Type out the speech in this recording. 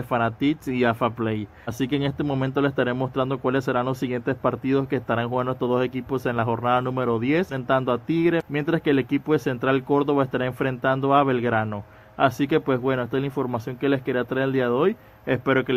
Fanatics y AFA Play. Así que en este momento les estaré mostrando cuáles serán los siguientes partidos que estarán jugando estos dos equipos en la jornada número 10 enfrentando a Tigre, mientras que el equipo de Central Córdoba estará enfrentando a Belgrano. Así que pues bueno, esta es la información que les quería traer el día de hoy. Espero que